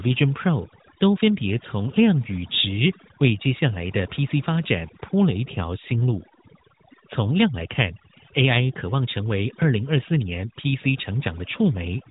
Vision Pro，都分别从量与值为接下来的 PC 发展铺了一条新路。从量来看，AI 渴望成为2024年 PC 成长的触媒，